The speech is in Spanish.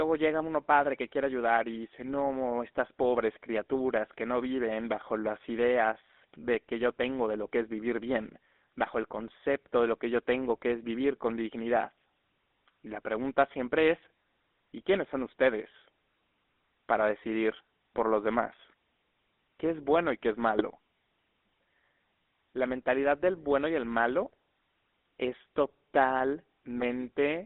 luego llega uno padre que quiere ayudar y dice, no, estas pobres criaturas que no viven bajo las ideas de que yo tengo de lo que es vivir bien, bajo el concepto de lo que yo tengo que es vivir con dignidad. Y la pregunta siempre es, ¿y quiénes son ustedes para decidir por los demás? qué es bueno y qué es malo. La mentalidad del bueno y el malo es totalmente